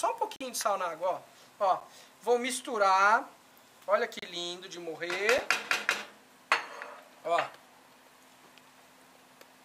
Só um pouquinho de sal na água, ó. Ó, vou misturar. Olha que lindo de morrer.